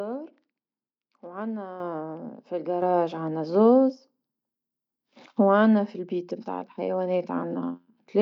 الدار وعندنا في المرأب زوز وعندنا في بيت متاع الحيوانات عندنا